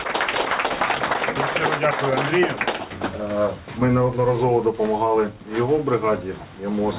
дякую. Дякую, Андрію. Е, ми неодноразово допомагали його бригаді, йому